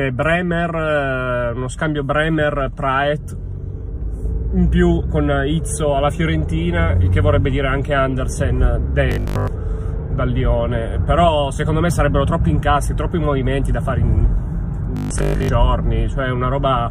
Bremer, eh, uno scambio Bremer-Praet in più con Izzo alla Fiorentina, il che vorrebbe dire anche Andersen dentro dal Lione, però secondo me sarebbero troppi incassi, troppi movimenti da fare in sette giorni, cioè una roba